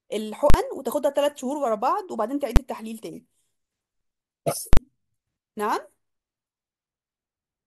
الحقن وتاخدها ثلاث شهور ورا بعض وبعدين تعيد التحليل تاني نعم